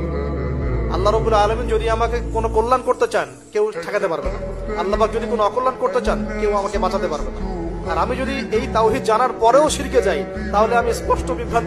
করি আল্লাহ রবুল আলমিন যদি আমাকে কোনো কল্যাণ করতে চান কেউ ঠেকাতে পারবে না আল্লাহবাক যদি কোনো অকল্যাণ করতে চান কেউ আমাকে বাঁচাতে পারবে না আর আমি যদি এই তাওহিদ জানার পরেও সিরকে যাই তাহলে আমি স্পষ্ট বিভ্রান্তির